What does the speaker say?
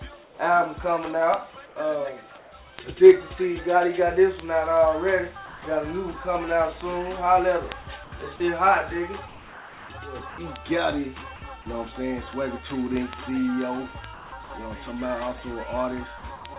album coming out. Uh, Addicted to you, got he got this one out already. Got a new one coming out soon, High at That shit hot, nigga. He got it. You know what I'm saying? Swagger Tool Inc. CEO. You know what I'm talking about? Also an artist